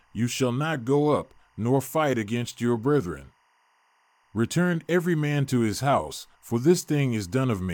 You shall not go up, nor fight against your brethren. Return every man to his house, for this thing is done of